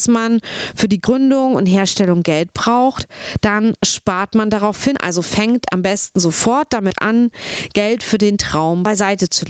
man für die Gründung und Herstellung Geld braucht, dann spart man darauf hin. Also fängt am besten sofort damit an, Geld für den Traum beiseite zu